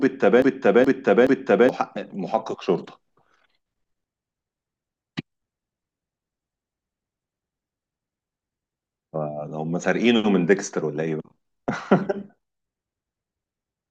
محقق محقق شرطه هم سارقينه من ديكستر ولا ايه بقى